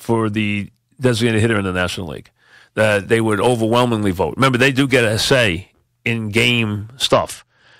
for the designated hitter in the National League. That they would overwhelmingly vote. Remember, they do get a say in game stuff